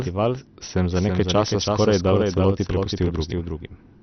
Festival sem za nekaj časa skorajda v celoti prepustil drugim.